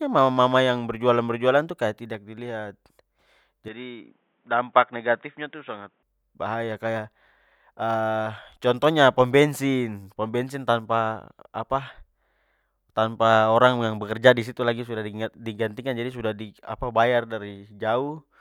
mama-mama yang berjualan-berjualan itu, kaya tidak dilihat. Jadi, dampak negatifnya tu sangat bahaya. Kaya ontohnya, pomp bensin. Pomp bensin tanpa apa, tanpa orang yang bekerja disitu lagi sudah digantikan jadi sudah di apa bayar dari jauh